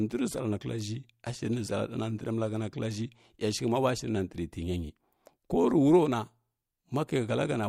ndri zəlana kalaʒhə ashiri ne ʒeda ɗana ndri malahəna kalaʒhə ashiki ma ula shirina ndri nayiyi korə wiro na ma kai ghalahəna